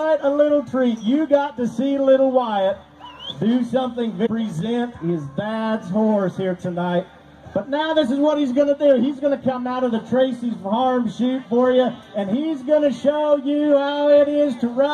a little treat. You got to see little Wyatt do something very present his dad's horse here tonight. But now this is what he's going to do. He's going to come out of the Tracy's Farm chute for you, and he's going to show you how it is to